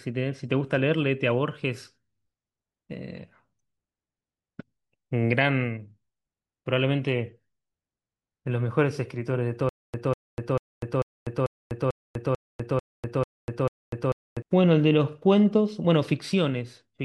si te, si te gusta leer, léete a Borges, eh, un gran, probablemente de los mejores escritores de todos Bueno, el de los cuentos, bueno, ficciones,